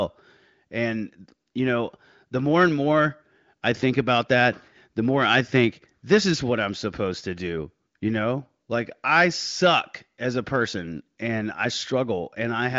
and you know the more and more i think about that the more i think this is what i'm supposed to do you know like i suck as a person and i struggle and i have